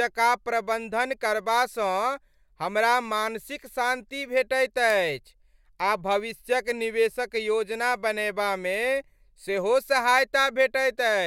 जकाँ प्रबन्धन करबासँ हमरा मानसिक शान्ति भेटैत अछि आ भविष्यक निवेशक योजना बनयबामे सेहो सहायता भेटैत